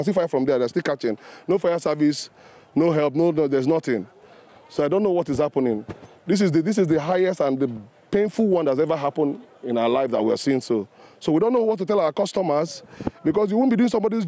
see fire from there. They're still catching. No fire service, no help, no, no there's nothing. So I don't know what is happening. This is the, this is the highest and the painful one that's ever happened in our life that we're seeing. So, so we don't know what to tell our customers because you won't be doing somebody's